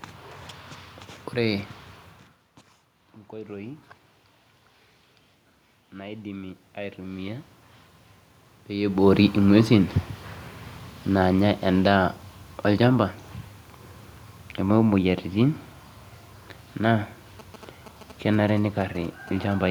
Ore inkoitoi naaidimi aitumia peiboori ing'uesin naanya endaa olchamba meibung muoyaritin naa kenare neikarri ilchambai